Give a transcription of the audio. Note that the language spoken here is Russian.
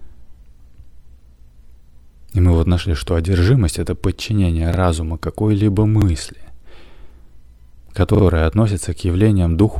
И мы вот нашли, что одержимость — это подчинение разума какой-либо мысли, которая относится к явлениям